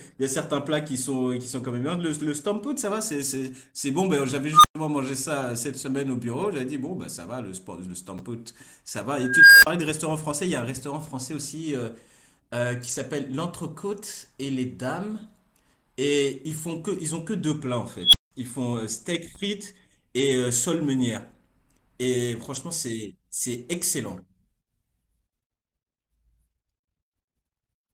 il y a certains plats qui sont qui sont quand même bien. Le, le stampout, ça va, c'est c'est c'est bon. Ben j'avais justement mangé ça euh, cette semaine au bureau. J'avais dit bon bah ça va, le spo- le stampout, ça va. parlais de restaurant français. Il y a un restaurant français aussi euh, euh, qui s'appelle l'Entrecôte et les Dames. Et ils font que ils ont que deux plats en fait. Ils font euh, steak frites et euh, sole meunière. Et franchement, c'est c'est excellent.